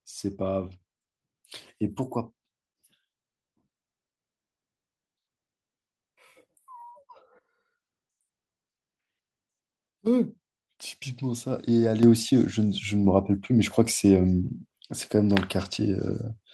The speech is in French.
C'est pas... grave. Et pourquoi peu, typiquement ça. Et aller aussi, euh, je, ne- je ne me rappelle plus, mais je crois que c'est euh, c'est quand même dans le quartier, euh,